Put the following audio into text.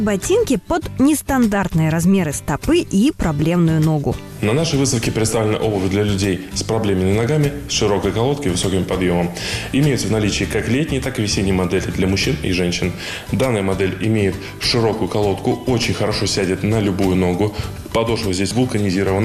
ботинки под нестандартные размеры стопы и проблемную ногу. На нашей выставке представлена обувь для людей с проблемными ногами, с широкой колодкой и высоким подъемом. Имеются в наличии как летние, так и весенние модели для мужчин и женщин. Данная модель имеет широкую колодку, очень хорошо сядет на любую ногу. Подошва здесь вулканизирована,